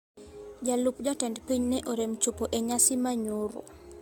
Jalup jatend piny ne orem chopo e nyasi manyoro